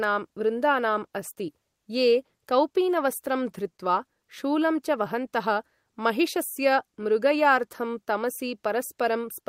वृन्दानाम् अस्ति, ये कौपीनवस्त्रं धृत्वा, शूलं च वहन्तः, महिषस्य मृगयार्थं तमसि परस्परं